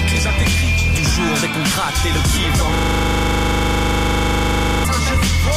que les intégristes. Toujours des contrats et le pied dans le